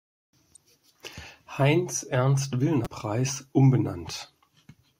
Heyn’s Ernst-Willner-Preis“ umbenannt.